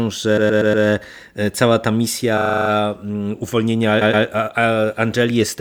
że e, cała ta misja mm, uwolnienia Angeli jest